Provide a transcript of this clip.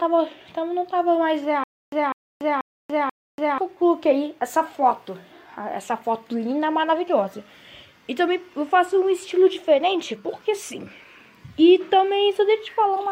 tava, tava, não tava mais aí que eu coloquei essa foto. Essa foto linda, maravilhosa. E também eu faço um estilo diferente, porque sim. E também só deixa eu te falar uma